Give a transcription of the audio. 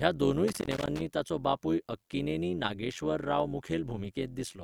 ह्या दोनूय सिनेमांनी ताचो बापूय अक्किनेनी नागेश्वर राव मुखेल भुमिकेंत दिसलो.